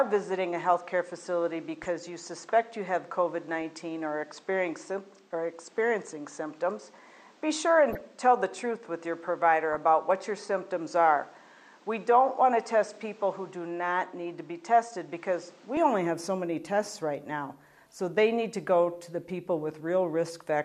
visiting a healthcare facility because you suspect you have COVID 19 or, experiencing symptoms, be sure and tell the truth with your provider about what your symptoms are. We don't want to test people who do not need to be tested because we only have so many tests right now. So they need to go to the people with real risk